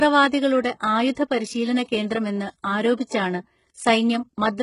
തീവ്രവാദികളുടെ ആയുധ പരിശീലനകേന്ദ്രമെന്ന് ആരോപിച്ചാണ് സൈന്യം